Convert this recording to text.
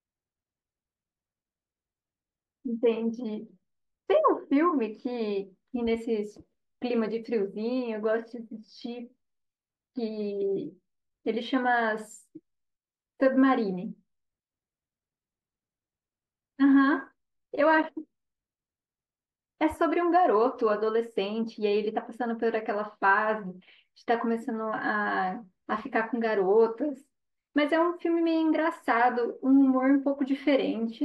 Entendi. Tem um filme que, que nesse clima de friozinho, eu gosto de assistir, que ele chama Submarine. Aham. Eu acho que é sobre um garoto, adolescente, e aí ele tá passando por aquela fase de estar começando a, a ficar com garotas. Mas é um filme meio engraçado, um humor um pouco diferente,